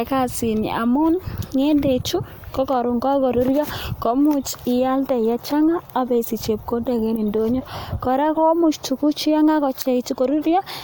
kasini amun ng'ende chuu ko koron kokoruryo komuch ialde yechang'a abeisich chepkondok en indonyo, kora komuch tukuchu yoon kakoit koruryo